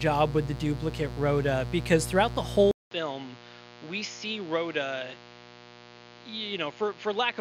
job with the duplicate Rhoda because throughout the whole film, we see Rhoda you know for for lack of